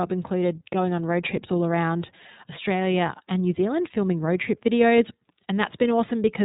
job included going on road trips all around Australia and New Zealand, filming road trip videos. And that's been awesome because